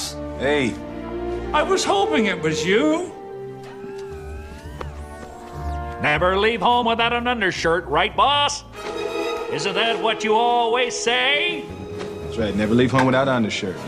Hey. I was hoping it was you. Never leave home without an undershirt, right, boss? Isn't that what you always say? That's right. Never leave home without an undershirt.